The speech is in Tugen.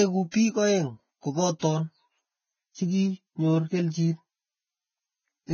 pik eng' kopaton chikinyor kelchin